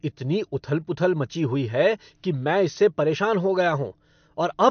इती उथल पुथल मची हुई है कि मैं इससे परेशान हो गया हूँ और अब